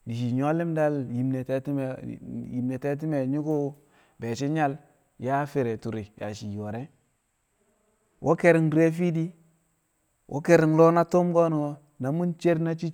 Di̱ shii nyu̱wo̱ li̱mdal yim ne̱ te̱ti̱me̱ yim ne̱ te̱ti̱me̱ nyu̱ku̱ be̱ shi̱ nyal yaa fere tu̱ri̱ yaa yi war re̱ we̱ ke̱ri̱ng di̱re̱ fiidi we̱ ke̱ri̱ng lo̱o̱ na tu̱m ko̱nu̱n na mu̱ cer na cicco